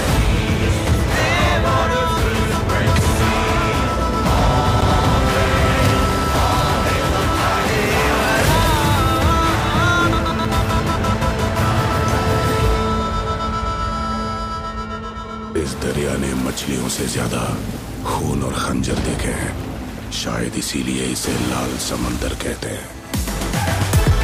दरिया ने मछलियों से ज्यादा खून और खंजर देखे हैं शायद इसीलिए इसे लाल समंदर कहते हैं